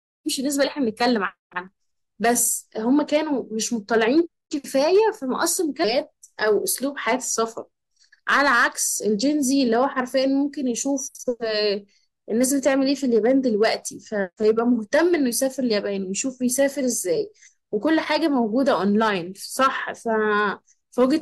مش النسبه اللي احنا بنتكلم عنها بس هما كانوا مش مطلعين كفايه فما اصلا مكانت او اسلوب حياه السفر على عكس الجينزي اللي هو حرفيا ممكن يشوف آه، الناس بتعمل ايه في اليابان دلوقتي ف- فيبقى مهتم انه يسافر اليابان ويشوف يسافر ازاي وكل حاجه موجوده اونلاين صح ف فوجهة